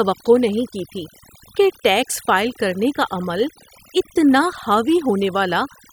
توقع نہیں کی تھی کہ ٹیکس فائل کرنے کا عمل اتنا حاوی ہونے والا